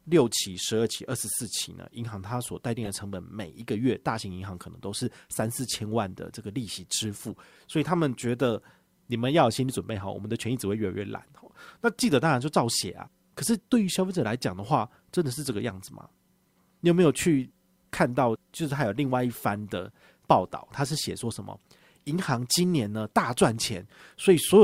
六期、十二期、二十四期呢？银行它所带定的成本，每一个月，大型银行可能都是三四千万的这个利息支付，所以他们觉得你们要有心理准备好，我们的权益只会越来越懒那记者当然就照写啊。可是对于消费者来讲的话，真的是这个样子吗？你有没有去看到？就是还有另外一番的报道，他是写说什么？银行今年呢大赚钱，所以所有